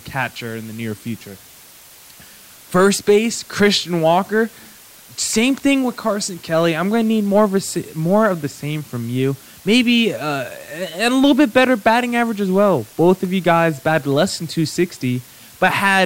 catcher in the near future. First base, Christian Walker. Same thing with Carson Kelly. I'm going to need more of a, more of the same from you. Maybe uh, and a little bit better batting average as well. Both of you guys batted less than 260, but had